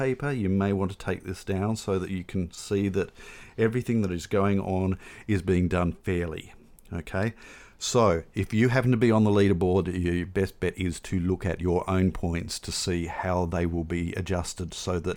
paper, you may want to take this down so that you can see that everything that is going on is being done fairly. Okay? So if you happen to be on the leaderboard, your best bet is to look at your own points to see how they will be adjusted so that